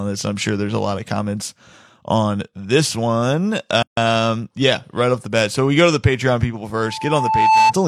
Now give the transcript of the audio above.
this. I'm sure there's a lot of comments on this one. Um, yeah, right off the bat. So we go to the Patreon people first. Get on the Patreon. It's only